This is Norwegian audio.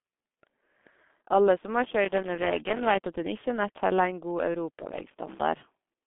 Alle som har køyrd denne vegen veit at den ikkje nett held ein god europavegstandard.